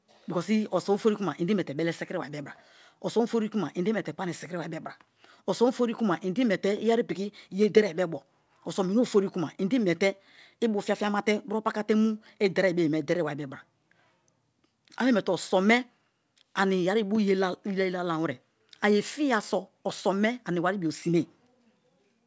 Because oson ofori kuma inde i̱ miete bele sikiri bai bra oso̱n ofori kmuma inde imiete pani sikiriware bira oso̱n ofori kuma, iyeri piki ye derie be bo oson meni ofori kuma inde imete ibu fiafia me te pakate mu iderie bo ye me deriware bra. Ane miete oson me yeri ani ibu ye lalamwe ne a ye fiya so oso̱n me ani iwari bo sime